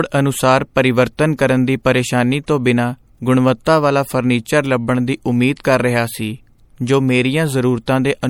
ਅਨੁਸਾਰ ਪਰਿਵਰਤਨ ਕਰਨ ਦੀ ਪਰੇਸ਼ਾਨੀ ਤੋਂ ਬਿਨਾਂ ਗੁਣਵੱਤਾ ਵਾਲਾ ਫਰਨੀਚਰ ਲੱਭਣ ਦੀ ਉਮੀਦ ਕਰ ਰਿਹਾ ਸੀ ਜੋ ਮੇਰੀਆਂ ਜ਼ਰੂਰਤਾਂ ਦੇ